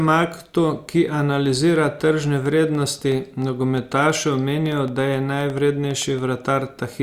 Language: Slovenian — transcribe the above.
Transfermarktu, ki analizira tržne vrednosti nogometašev, menijo, da je najvrednejši vratar ta